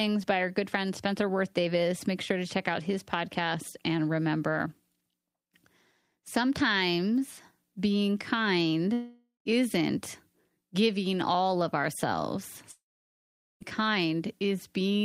things by our good friend Spencer Worth Davis. Make sure to check out his podcast and remember sometimes being kind isn't giving all of ourselves. kind is being